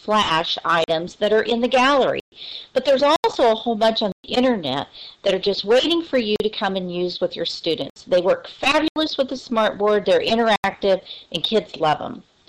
flash items that are in the gallery. But there's also a whole bunch on internet that are just waiting for you to come and use with your students. They work fabulous with the smartboard, they're interactive, and kids love them.